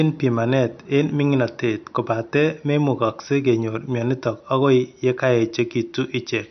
pimanet eng' ming'inotet kobate memukakse kenyor mionitok akoi yekaechekitu ichek